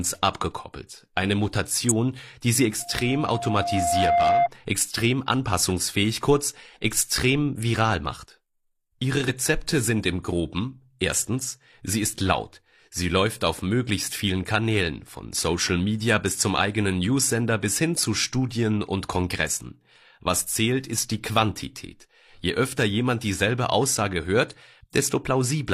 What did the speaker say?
abgekoppelt. Eine Mutation, die sie extrem automatisierbar, extrem anpassungsfähig, kurz extrem viral macht. Ihre Rezepte sind im groben, erstens, sie ist laut. Sie läuft auf möglichst vielen Kanälen, von Social Media bis zum eigenen News-Sender bis hin zu Studien und Kongressen. Was zählt, ist die Quantität. Je öfter jemand dieselbe Aussage hört, desto plausibler